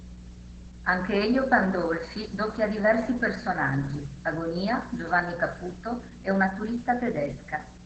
Anche Elio Pandolfi doppia diversi personaggi: Agonia, Giovanni Caputo e una turista tedesca.